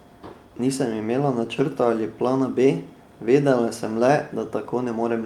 Nisem imela načrta ali plana B, vedela sem le, da tako ne morem